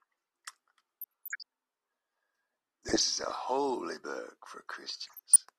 This is a holy book for Christians.